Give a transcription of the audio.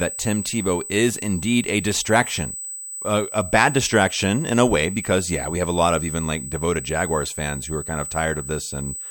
that Tim Tebow is indeed a distraction a, a, bad distraction in a way because yeah, we have a lot of even like devoted Jaguars fans who are kind of tired of this and